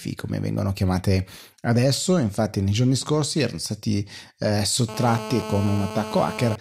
come vengono chiamate adesso, infatti nei giorni scorsi erano stati eh, sottratti con un attacco hacker